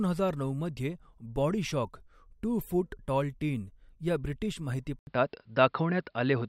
हजार नऊ मध्ये body shock two foot tall teen या ब्रिटिश माहितीपटात दाखवण्यात आले